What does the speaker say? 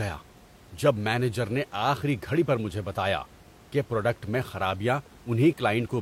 گیا جب مینیجر نے آخری گھڑی پر مجھے بتایا کہ پراڈکٹ میں خرابیاں انہیں کلائنٹ کو